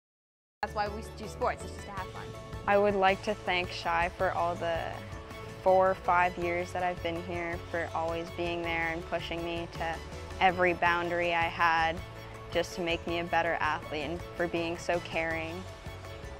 that's why we do sports, it's just to have fun. I would like to thank Shy for all the four or five years that I've been here for always being there and pushing me to every boundary I had just to make me a better athlete and for being so caring.